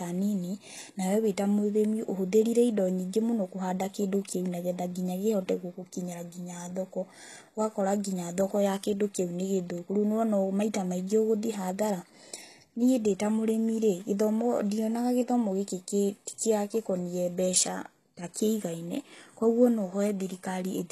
nini na we wĩ ta mũrĩmi ũhũthĩrire ĩndo nyingĩ mũno kũhanda kĩndũ kĩu nĩgetha nginya kĩhote gũgũkinyĩra nginya thoko, ũgakora nginya thoko ya kĩndũ kĩu nĩ gĩthũku, rĩu nĩwona ũ maita maingĩ ũgũthiĩ hathara. Niĩ ndĩ ta mũrĩmi-rĩ gĩthomo ndionaga gĩthomo gĩkĩ kĩ tikĩa gĩkonie mbeca ta kĩigaine, kwoguo no hoe thirikari